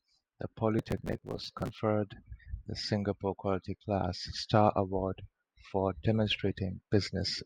The polytechnic was conferred the Singapore Quality Class Star Award for demonstrating business